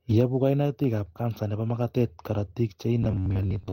Yobu kainutik ab kansa nebo magatet korotik che inomu myonitok